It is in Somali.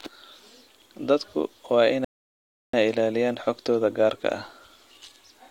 Dadku waa inay ilaaliyaan xogtooda gaarka ah.